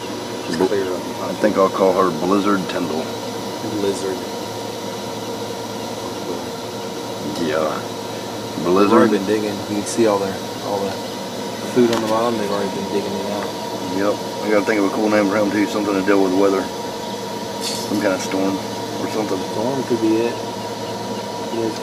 clear I think I'll call her Blizzard Tyndall. Blizzard. Uh, blizzard. They've already been digging. You can see all the all the food on the bottom. They've already been digging it out. Yep. We got to think of a cool name for him too. Something to deal with weather. Some kind of storm or something. Storm could be it.